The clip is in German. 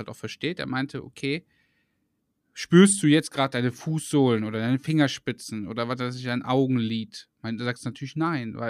halt auch versteht. Er meinte, okay, spürst du jetzt gerade deine Fußsohlen oder deine Fingerspitzen oder was weiß ich, dein Augenlid? Du sagst natürlich nein, weil